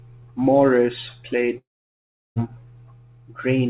Morris played Reynholm,